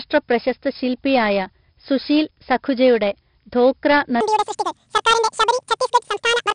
അന്താരാഷ്ട്രപ്രശസ്ത ശിൽപിയായ സുശീൽ സഖുജയുടെ ധോക്ര നന്ദിയുടെ സൃഷ്ടികൾ സർക്കാരിന്റെ ശബരി ഛത്തീസ്ഗഡ് സംസ്ഥാന